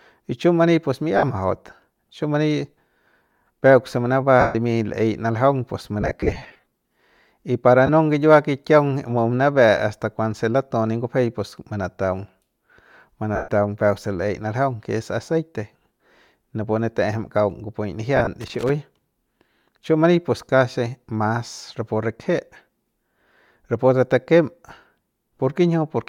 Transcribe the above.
y chiu mani pes mi'ia majaut chiu mani peuk se manaba li'mi l'ey naljaung pues manake'je y para non giyiua kikiaung munabe asta kuanse latu ne ngupjei pus manataung manataung peuk se l'ey naljaung ke es aceite napune ta'ejem kaung es ngupui nijian de xi'iui pues chu mani pues kasi mas rapu re kje'e rapu re takem ¿por kinjiu?